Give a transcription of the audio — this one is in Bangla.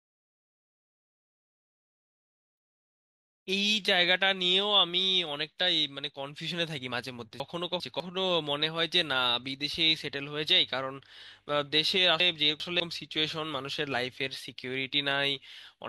এই জায়গাটা নিয়েও আমি অনেকটাই মানে কনফিউশনে থাকি মাঝে মধ্যে যে কখনো কখনো মনে হয় যে না বিদেশেই সেটেল হয়ে যাই কারণ আহ, দেশে আসলে যেরকম সিচুয়েশন মানুষের লাইফের সিকিউরিটি নাই